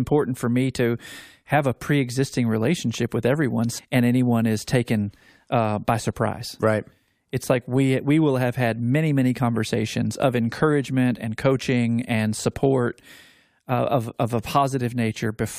important for me to have a pre existing relationship with everyone so and anyone is taken uh, by surprise. Right. It's like we we will have had many many conversations of encouragement and coaching and support uh, of of a positive nature